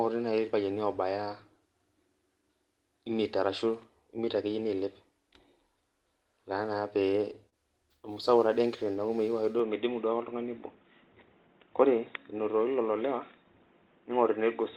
keoti nai irpayiani obaya imiet arashu imiet akeyie niilep. Tanaa pee amu sapuk tadi enkiteng neku meyieu ake duo midimu oltung'ani obo. Kore inotoki lelo lewa, ning'oruni irgoso arashu